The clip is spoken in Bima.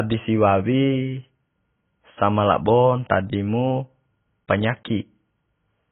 si wawi sama labo ntadi mu panyaki